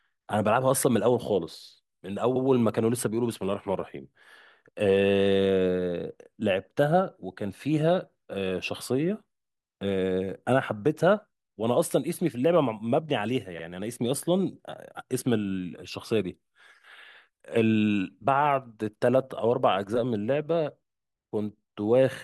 انا بلعبها اصلا من الاول خالص من اول ما كانوا لسه بيقولوا بسم الله الرحمن الرحيم آه لعبتها وكان فيها آه شخصية آه أنا حبيتها وأنا أصلا اسمي في اللعبة م- مبني عليها يعني أنا اسمي أصلا آه، اسم ال- الشخصية دي ال... بعد ثلاث أو أربع أجزاء من اللعبة كنت واخد